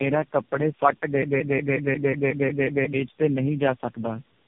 ਮੇਰਾ ਕੱਪੜੇ ਫੱਟ ਗਏ ਸਟੇਜ 'ਤੇ ਨਹੀਂ ਜਾ ਸਕਦਾ।